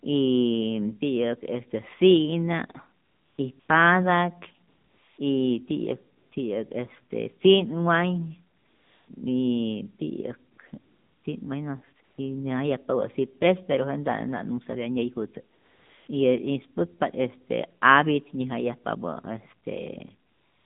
y ti'yäk si'na' y patak y ti'yäk ti'yäk este tzi'nway y ti'yäk tzi'nway no se tiyä nyäjmayajpapä siprés pero jete nta't musyapyä nyäyi jutzä y ispäkpa't apit nyäjayajpapä este